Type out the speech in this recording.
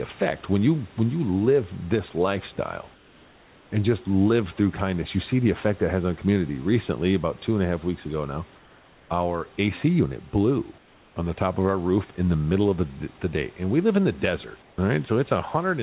effect when you when you live this lifestyle and just live through kindness. You see the effect that has on community. Recently, about two and a half weeks ago now, our AC unit blew on the top of our roof in the middle of the, the day. And we live in the desert. All right. So it's 120